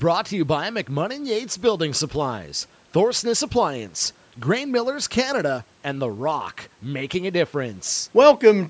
brought to you by McMunn & Yates Building Supplies, Thorsness Appliance, Grain Millers Canada, and The Rock, making a difference. Welcome